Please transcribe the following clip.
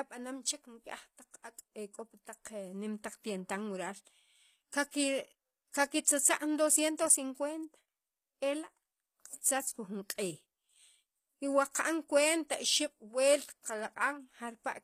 b'anam chek laj ak' e k'o pi taq nin taq tientan wural qaqe qakitzatza jun dosciendos cincuenta ela' qatzatza pi jun q'iij y wa qa'n cuenta ixeb' wult qaqlaq'an jarpala'